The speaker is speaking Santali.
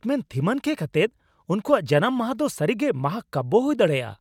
ᱵᱮᱴᱢᱮᱹᱱᱼᱛᱷᱤᱢᱟᱱ ᱠᱮᱠ ᱟᱛᱮᱫ ᱩᱱᱠᱩᱣᱟᱜ ᱡᱟᱱᱟᱢ ᱢᱟᱦᱟ ᱫᱚ ᱥᱟᱹᱨᱤᱜᱮ ᱢᱟᱦᱟᱠᱟᱵᱭᱚ ᱦᱩᱭ ᱫᱟᱲᱮᱭᱟᱜᱼᱟ ᱾